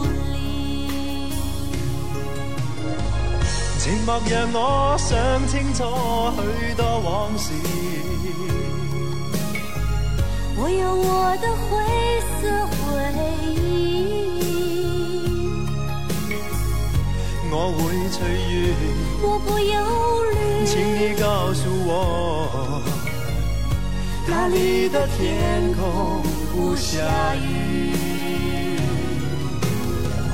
寂寞让我想清楚许多往事，我有我的灰色回忆。我会随缘，我不忧虑，请你告诉我，哪里的天空不下雨？